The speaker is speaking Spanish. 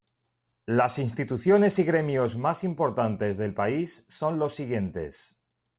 Las instituciones y gremios más importantes del país son los siguientes.